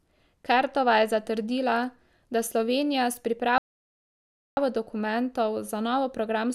Kertova je zatrdila, da Slovenija s pripravo dokumentov za novo programsko